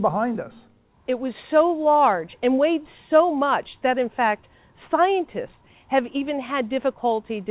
behind us. It was so large and weighed so much that, in fact, scientists have even had difficulty